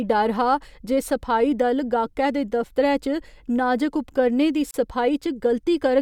डर हा जे सफाई दल गाह्‌कै दे दफ्तरै च नाजक उपकरणें दी सफाई च गलती करग